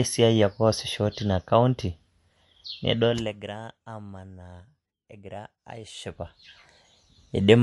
keilaisiayiak oasisho teina county nidol egira amanaa egira ashipa eidimayu